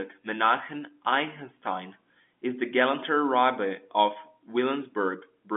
Menachem Eichenstein, is the Galanter Rebbe of Williamsburg,